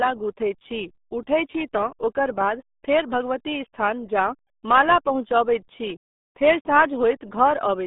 गूथै छी, उठै छी तँ ओकर बाद फेर भगवती स्थान जा माला पहुँचौबैत छी फेर साँझ होइत घर अबैत